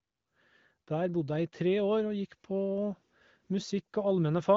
Der bodde jeg i tre år og gikk på musikk og allmenne